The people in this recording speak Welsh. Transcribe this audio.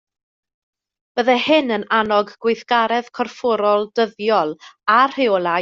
Byddai hyn yn annog gweithgaredd corfforol dyddiol a rheolaidd